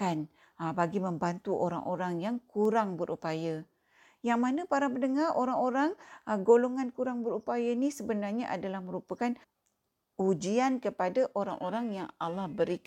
ah, bagi membantu orang-orang yang kurang berupaya. Yang mana para pendengar orang-orang ah, golongan kurang berupaya ini sebenarnya adalah merupakan ujian kepada orang-orang yang Allah berikan